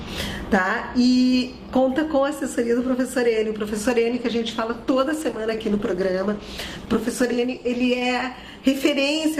tá? E conta com a assessoria do professor N. O professor N, que a gente fala toda semana aqui no programa, o professor N, ele é referência